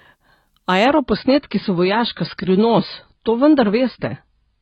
Aeroposnetki so vojaška skrivnost, to vendar veste!